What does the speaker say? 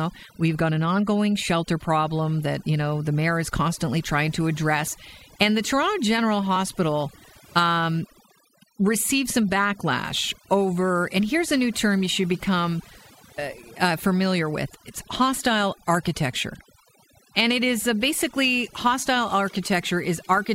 We've got an ongoing shelter problem that, you know, the mayor is constantly trying to address. And the Toronto General Hospital um, received some backlash over, and here's a new term you should become uh, uh, familiar with it's hostile architecture. And it is uh, basically hostile architecture is